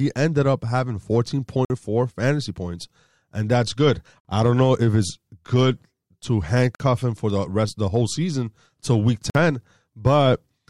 ended up having 14.4 fantasy points, and that's good. I don't know if it's good to handcuff him for the rest of the whole season till week 10, but